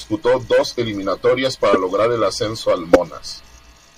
disputó dos eliminatorias para lograr el ascenso al monas.